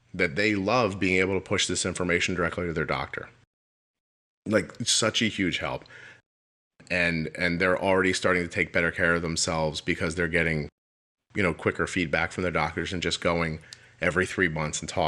that they love being able to push this information directly to their doctor. Like such a huge help and and they're already starting to take better care of themselves because they're getting you know quicker feedback from their doctors and just going every three months and